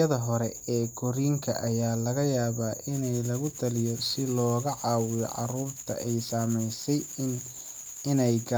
hore ee korriinka ayaa laga yaabaa in lagu taliyo si looga caawiyo carruurta ay saamaysay inay